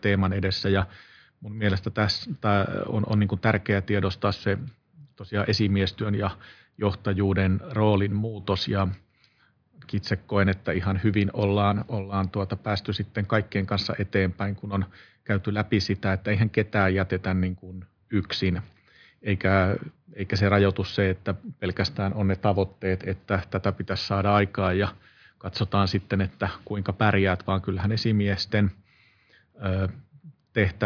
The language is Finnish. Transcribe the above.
teeman edessä ja mun mielestä tässä on, on niin tärkeää tiedostaa se tosiaan esimiestyön ja johtajuuden roolin muutos ja itse koen, että ihan hyvin ollaan, ollaan tuota päästy sitten kaikkien kanssa eteenpäin, kun on käyty läpi sitä, että eihän ketään jätetä niin kuin yksin. Eikä, eikä se rajoitus se, että pelkästään on ne tavoitteet, että tätä pitäisi saada aikaa ja katsotaan sitten, että kuinka pärjäät, vaan kyllähän esimiesten tehtävänä